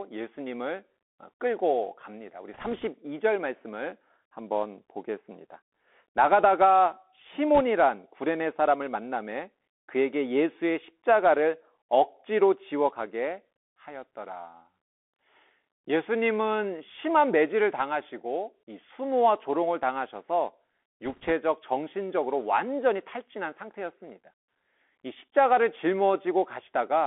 예수님을 어, 끌고 갑니다. 우리 32절 말씀을 한번 보겠습니다. 나가다가 시몬이란 구레네 사람을 만남에 그에게 예수의 십자가를 억지로 지워 가게 하였더라. 예수님은 심한 매질을 당하시고 이 수모와 조롱을 당하셔서 육체적, 정신적으로 완전히 탈진한 상태였습니다. 이 십자가를 짊어지고 가시다가